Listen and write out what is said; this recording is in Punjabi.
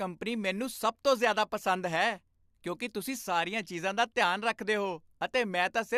ਕੰਪਨੀ ਮੈਨੂੰ ਸਭ ਤੋਂ ਜ਼ਿਆਦਾ ਪਸੰਦ ਹੈ ਕਿਉਂਕਿ ਤੁਸੀਂ ਸਾਰੀਆਂ ਚੀਜ਼ਾਂ ਦਾ ਧਿਆਨ ਰੱਖਦੇ ਹੋ ਅਤੇ ਮੈਂ ਤਾਂ ਸਿਰਫ਼